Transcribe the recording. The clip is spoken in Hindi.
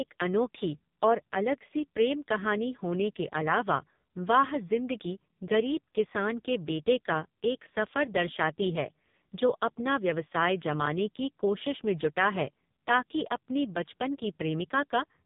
एक अनोखी और अलग सी प्रेम कहानी होने के अलावा वाह ज़िंदगी गरीब किसान के बेटे का एक सफ़र दर्शाती है, जो अपना व्यवसाय जमाने की कोशिश में जुटा है ताकि अपनी बचपन की प्रेमिका का